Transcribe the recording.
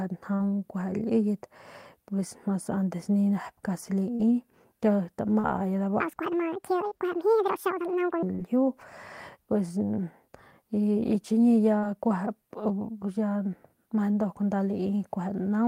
njaung kueje liyet pues mas antes ni nep casi lai kiau tama ya dabaus ya ma kji kueje mjie de ru xiau nda lanaung kun ljiu pues chiñi ya kueje ya meje nduk meje lai nda naung